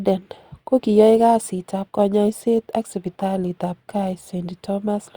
Boden. ko kiyoe kasiit ap kanyoiseet ak sipitaliit ap Guy.st.Thomas